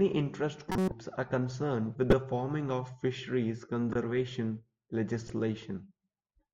interest groups are concerned with the forming of fisheries conservation legislation.